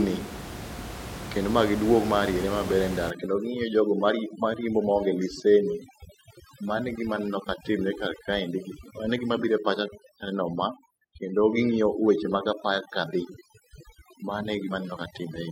kendo ma giduog mariere maber e ndara. Kendo ging'iyo jogo marie mariembo maonge leseni. Mano e gima aneno ka timre kar kaendi, mano e gima bire pacha kaneno ma. Kendo ging'iyo weche mag apaya ka dhi, mano e gima aneno ka timre e